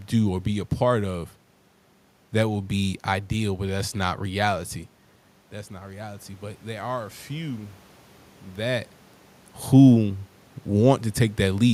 do or be a part of that would be ideal but that's not reality that's not reality but there are a few that who want to take that leap